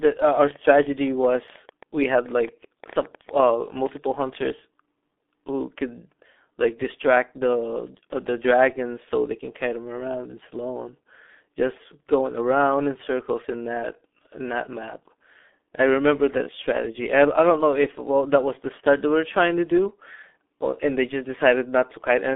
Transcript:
the, uh, our strategy was we had like some uh, multiple hunters who could like distract the uh, the dragons so they can kite them around and slow them, just going around in circles in that in that map. I remember that strategy. I, I don't know if well that was the start that we were trying to do, or, and they just decided not to kite